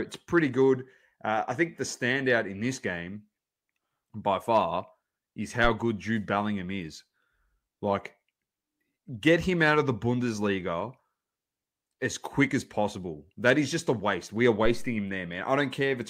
it's pretty good. Uh, I think the standout in this game, by far, is how good Jude Bellingham is. Like, get him out of the Bundesliga as quick as possible. That is just a waste. We are wasting him there, man. I don't care if it's